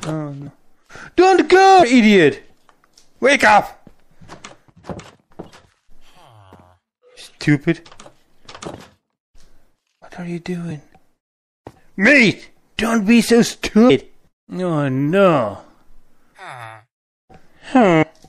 Oh no. Don't go, idiot! Wake up! Stupid. What are you doing? Mate! Don't be so stupid! Oh no. Huh.